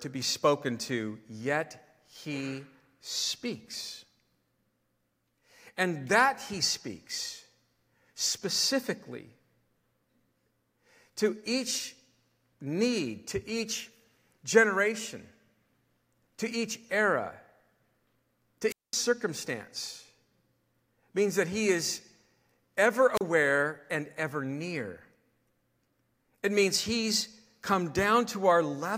to be spoken to, yet he speaks. And that he speaks specifically to each need, to each generation, to each era, to circumstance means that he is ever aware and ever near. It means he's come down to our